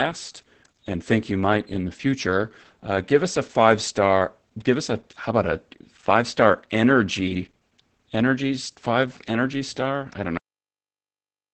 past and think you might in the future, uh, give us a five star, give us a, how about a five star energy energies, five energy star. I don't Five